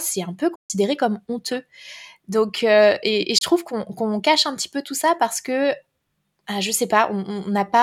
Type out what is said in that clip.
c'est un peu considéré comme honteux. Donc euh, et, je trouve qu'on cache un petit peu tout ça parce que bah, je sais pas, on n'a